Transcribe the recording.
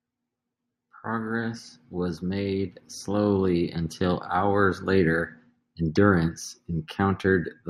Progress was made slowly until hours later "Endurance" encountered